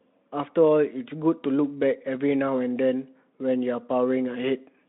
after all it's good to look back every now and then when you're powering ahead